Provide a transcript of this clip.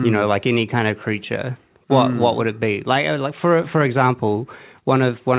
you know, mm. like any kind of creature, what mm. what would it be? Like uh, like for for example, one of one